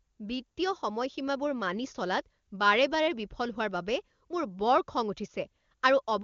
বিত্তীয় সময়সীমাবোৰ মানি চলাত বাৰে বাৰে বিফল হোৱাৰ বাবে মোৰ বৰ খং উঠিছে আৰু